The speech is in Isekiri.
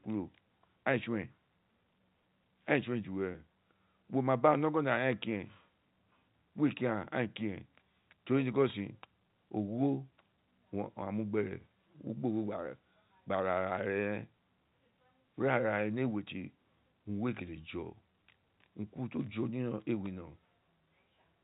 kuro aghaan ee sun uwo ju were wo ma ba aghaan ivi ogoma aghaan a kin ee we kin aghaan aghaan aa kin ee to ri niko sin ogho owun aghaan mu ghere wo gba ogho gba gba ra ara re reen were ara re ni ewe ti a kete jo ukun kurun ti o jo ni ira eren ee wino o